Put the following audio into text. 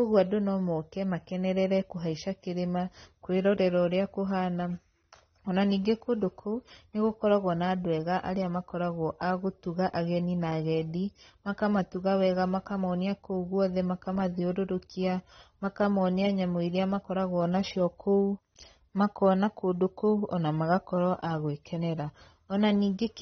Kũguo andũ no moke makenerere kũhaica kĩrĩma, kwĩrorera ũrĩa kũhana, ona ningĩ kũndũ kũu, nĩ gũkoragwo na andũ ega arĩa makoragwo a gũtuga ageni na agendi, makamatuga wega, makamonia kũu guothe, makamathiũrũrũkia, makamonia nyamũ irĩa makoragwo nacio kũu, makona kũndũ kũu ona magakorwo a gwĩkenera. Ona ningĩ